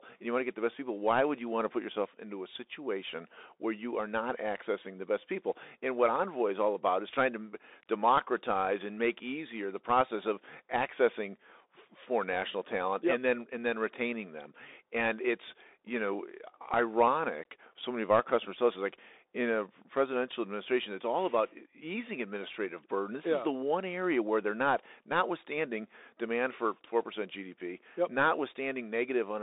and you want to get the best people, why would you want to put yourself into a situation where you are not accessing the best people? And what Envoy is all about is trying to democratize and make easier the process of accessing for national talent yep. and then and then retaining them. And it's you know ironic. So many of our customers tell us like in a presidential administration it's all about easing administrative burden. This yeah. is the one area where they're not, notwithstanding demand for 4% GDP, yep. notwithstanding negative